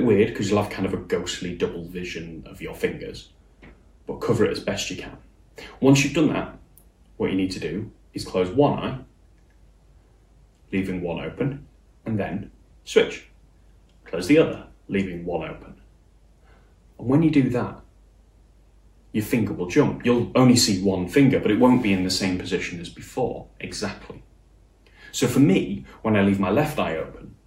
weird because you'll have kind of a ghostly double vision of your fingers, but cover it as best you can. Once you've done that, what you need to do is close one eye leaving one open, and then switch. Close the other, leaving one open. And when you do that, your finger will jump. You'll only see one finger, but it won't be in the same position as before, exactly. So for me, when I leave my left eye open,